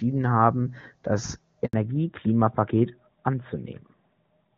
haben, das Energie-Klima-Paket anzunehmen.